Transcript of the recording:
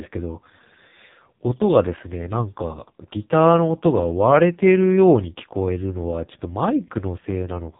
すけど、音がですね、なんか、ギターの音が割れてるように聞こえるのは、ちょっとマイクのせいなのか